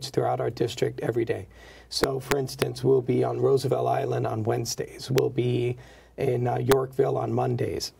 throughout our district every day. So, for instance, we'll be on Roosevelt Island on Wednesdays, we'll be in uh, Yorkville on Mondays.